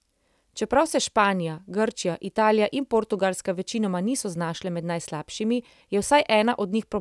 Čeprav se Španija, Grčija, Italija in Portugalska večinoma niso znašle med najslabšimi, je vsaj ena od njih